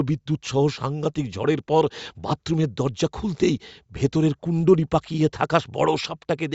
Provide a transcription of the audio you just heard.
বজ্রবিদ্যুৎ সহ সাঙ্ঘাতিক ঝড়ের পর বাথরুমের দরজা খুলতেই ভেতরে কুণ্ডলী পাকিয়ে থাকা বড় সাপটাকে